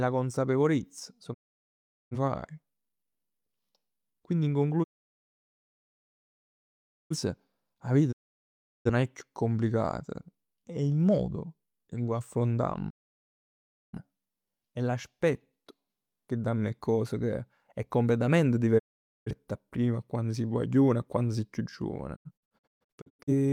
la consapevolezza, è faje. Quindi in conclusione 'a vita nun è chiù complicat, è il modo in cui affrontamm È l'aspetto che da 'e cose, che è completamente diverso rispetto a prima, rispetto a quann si guaglion e quann t' faje chiù giovane. Pecchè